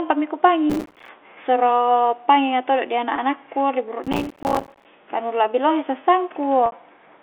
mi ku panging soro panginga todo di anak-anakku, ri burukneng ku ka nu labbi lohe sassang ku